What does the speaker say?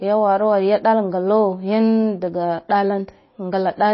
ya waraure ya ɗal nglo yan daga dalanda ngla